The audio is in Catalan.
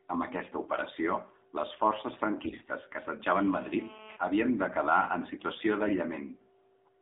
Amb aquesta operació, les forces franquistes que assetjaven Madrid havien de quedar en situació d'aïllament.